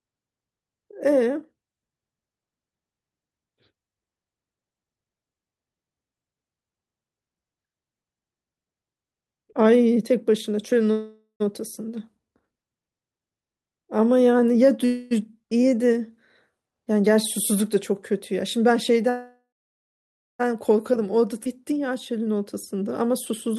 E Ay tek başına çölün ortasında. Ama yani ya dü- iyiydi. Yani gerçi susuzluk da çok kötü ya. Şimdi ben şeyden korkarım. Orada Bittin ya çölün ortasında. Ama susuzluk